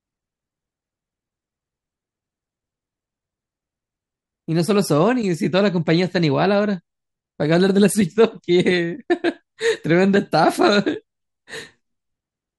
Y no solo Sony, si todas las compañías están igual ahora. ¿Para qué hablar de la Switch 2? Que tremenda estafa,